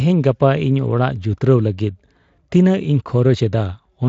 ᱛᱮᱦᱮᱧᱼᱜᱟᱯᱟ ᱤᱧ ᱚᱲᱟᱜ ᱡᱩᱛᱨᱟᱹᱣ ᱞᱟᱹᱜᱤᱫ ᱛᱤᱱᱟᱹᱜ ᱤᱧ ᱠᱷᱚᱨᱚᱪ ᱮᱫᱟ